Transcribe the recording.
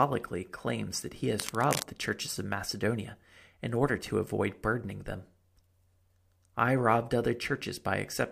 claims that he has robbed the churches of Macedonia in order to avoid burdening them. I robbed other churches by accepting